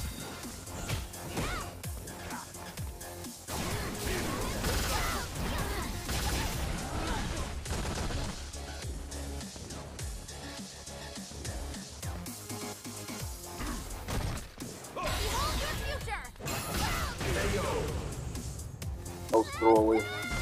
Oh. Those away!